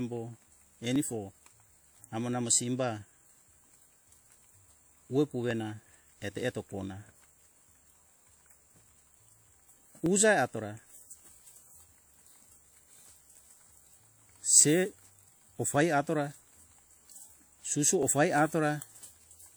kerembo enifo amo namo simba wo puena eto eto kona usai atora se ofai atora susu ofai atora